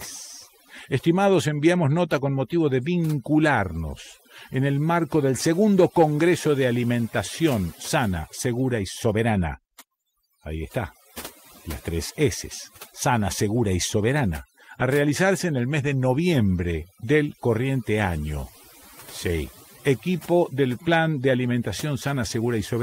S Estimados, enviamos nota con motivo de vincularnos en el marco del segundo Congreso de Alimentación Sana, Segura y Soberana. Ahí está, las tres S, sana, segura y soberana, a realizarse en el mes de noviembre del corriente año. Sí, equipo del Plan de Alimentación Sana, Segura y